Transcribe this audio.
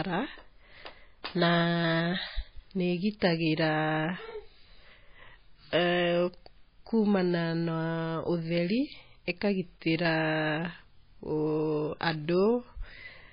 na nĩ ĩgitagĩra kũmana na ũtheri ĩkagĩtĩra aah andũ